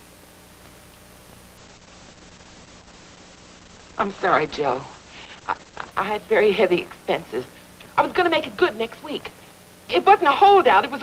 I'm sorry, Joe. I, I had very heavy expenses. I was going to make it good next week. It wasn't a holdout. It was